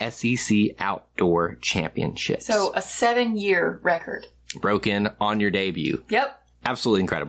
SEC Outdoor Championships. So a 7-year record. Broken on your debut. Yep. Absolutely incredible.